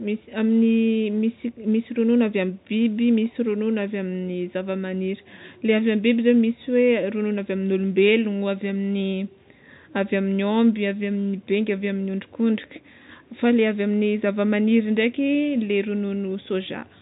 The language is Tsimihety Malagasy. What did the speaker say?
misy amin'ny misy misy ronono avy amy biby, misy ronono avy amin'ny zavamaniry, le avy amy biby zao misy hoe ronono avy amin'olombelogno, avy amin'ny avy amin'ny ômby, avy amin'ny bengy avy amin'ny bengy, avy amin'ny ondrikondrika, fa le avy amin'ny zavamaniry ndraiky le ronono sôza